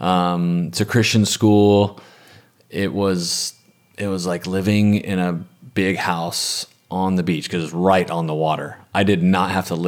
Um, it's a Christian school. It was it was like living in a big house on the beach because it's right on the water. I did not have to